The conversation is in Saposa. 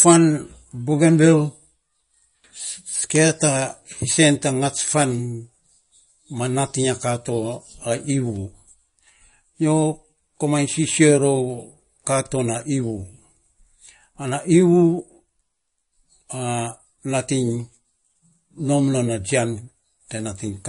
fan iny bogenvil si kia ta isen ta gats fan ma natiny nyo komainy sisio rou a ivu ana ivu nating nom non a tsian te nating